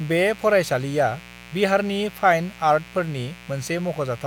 बे फरायसालिया बिहारनि फाइन आर्टफोरनि मोनसे मख'जाथाव